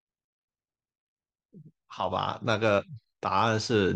好吧？那个答案是